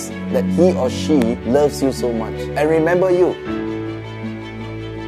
that he or she loves you so much and remember you.